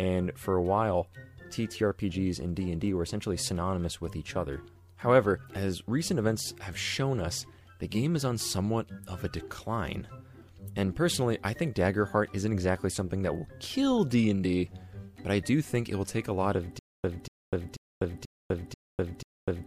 And for a while, TTRPGs and D&D were essentially synonymous with each other. However, as recent events have shown us, the game is on somewhat of a decline. And personally, I think Daggerheart isn't exactly something that will kill D&D, but I do think it will take a lot of TTRPG